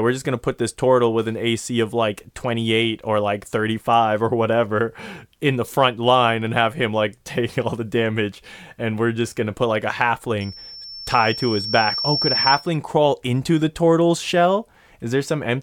we're just going to put this turtle with an AC of like 28 or like 35 or whatever in the front line and have him like take all the damage and we're just going to put like a halfling tied to his back oh could a halfling crawl into the turtle's shell is there some empty